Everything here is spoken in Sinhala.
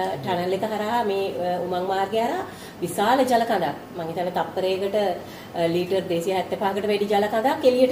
ටනල් එක හරහා මේ උමං මාර්ගය හරහා විශාල ජල කඳක් මම හිතන්නේ තප්පරයකට ලීටර් 275කට වැඩි ජල කඳක් එළියට